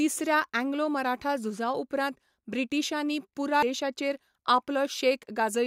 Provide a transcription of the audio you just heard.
तिसऱ्या अँग्लो मराठा झुजा उपरांत ब्रिटीशांनी पुराय प्रदेशाचेर आपलो शेक गाजयलो.